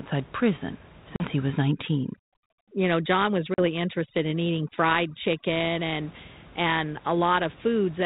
outside prison since he was 19 you know, John was really interested in eating fried chicken and and a lot of foods that